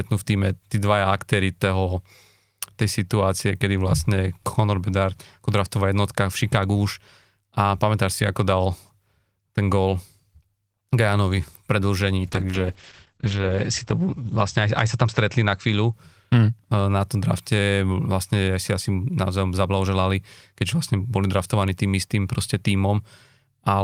v týme tí dvaja aktéry toho, tej situácie, kedy vlastne Conor Bedard ako draftová jednotka v Chicagu už a pamätáš si, ako dal ten gol Gajanovi v predlžení, takže že si to vlastne aj, aj sa tam stretli na chvíľu mm. na tom drafte. Vlastne si asi navzájom zablahoželali, keďže vlastne boli draftovaní tým istým proste tímom.